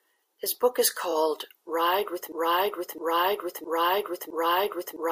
His book is called, Ride With